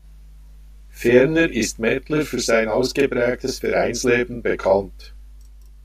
Ferner ist Methler für sein ausgeprägtes Vereinsleben bekannt.